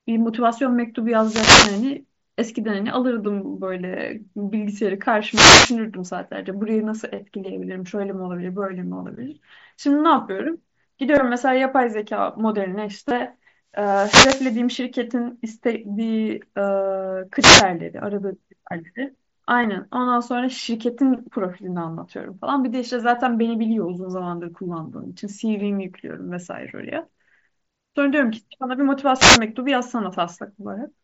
bir motivasyon mektubu yazacakken hani eskiden hani alırdım böyle bilgisayarı karşıma hani düşünürdüm saatlerce. Burayı nasıl etkileyebilirim? Şöyle mi olabilir, böyle mi olabilir? Şimdi ne yapıyorum? Gidiyorum mesela yapay zeka modeline işte e, hedeflediğim şirketin istediği e, kriterleri, aradığı kriterleri. Aynen. Ondan sonra şirketin profilini anlatıyorum falan. Bir de işte zaten beni biliyor uzun zamandır kullandığım için. CV'mi yüklüyorum vesaire oraya. Sonra diyorum ki bana bir motivasyon mektubu yazsana taslak olarak.